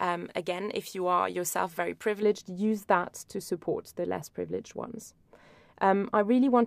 Um, again, if you are yourself very privileged, use that to support the less privileged ones. Um, I really want